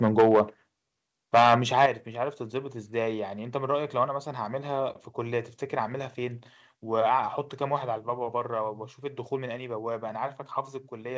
من جوه فمش عارف مش عارف تتظبط ازاي يعني انت من رأيك لو انا مثلا هعملها في كلية تفتكر اعملها فين واحط كام واحد على البابا بره واشوف الدخول من انهي بوابة انا عارفك حافظ الكلية